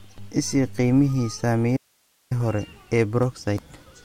i sii qiimihii saamiyada hore ee Brookside